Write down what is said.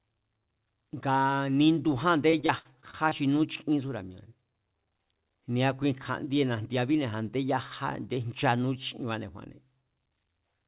nga ninduján a̱nde yajá xi núchín tsúra̱ mi̱e̱, ne̱a kui kju̱a̱ndien na̱jndi̱a̱bine̱ a̱ndé yajá a̱ndé ncha núchinbáne̱,